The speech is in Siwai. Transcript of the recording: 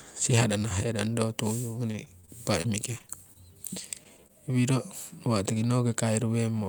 siharo naha herong ro tuyu ngoni impa imike. Iwiro nawa' tiki noki kairu wemmo